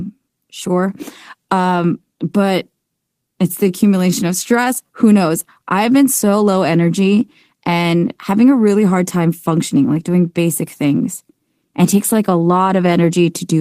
sure. Um, but it's the accumulation of stress. Who knows? I've been so low energy and having a really hard time functioning, like doing basic things. And it takes like a lot of energy to do